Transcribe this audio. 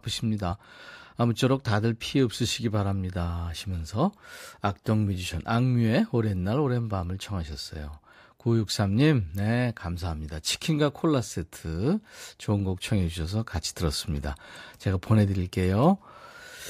바쁘십니다. 아무쪼록 다들 피해 없으시기 바랍니다 하시면서 악동 뮤지션 악뮤의 오랜 날 오랜 밤을 청하셨어요. 963님, 네, 감사합니다. 치킨과 콜라 세트 좋은 곡 청해주셔서 같이 들었습니다. 제가 보내드릴게요.